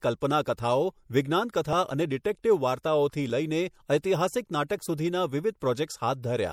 કલ્પના કથાઓ, વિજ્ઞાન કથા અને ડિટેક્ટીવ વાર્તાઓથી લઈને ઐતિહાસિક નાટક સુધીના વિવિધ પ્રોજેક્ટ્સ હાથ ધર્યા.